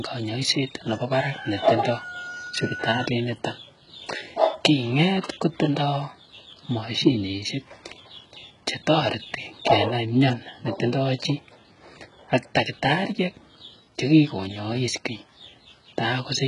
konyoiset nebo barak netindoi sipitalinito. Kinget kotindo moshinishek che toreti en mion ne tindo chi ak tagitariek che kigonyois keny tagosich